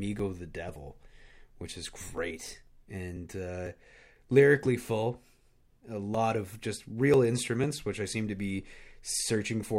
"Amigo the Devil," which is great and uh, lyrically full. A lot of just real instruments, which I seem to be searching for